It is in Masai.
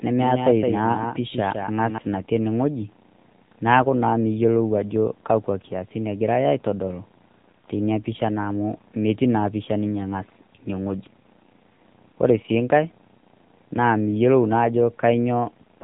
nemeetae ena pisha ang'as natii enewueji neeku naa niyiolou Ajo kakua nkiasin egirai aitodolu amu metii naa pisha ang'as enewueji ore sii enkae naa miyiolou naa